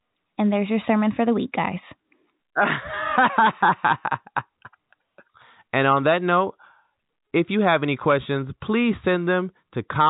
And there's your sermon for the week, guys. and on that note, if you have any questions, please send them to